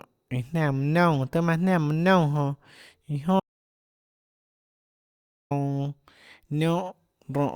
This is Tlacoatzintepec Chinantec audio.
nonê ñanã jniánã mønã niónã nonê tøhê manã jniánã mønã niónã jonã iâ jonà çounã niónhã rónhå